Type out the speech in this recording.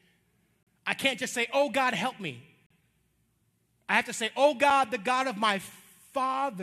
I can't just say, oh God, help me. I have to say, oh God, the God of my father,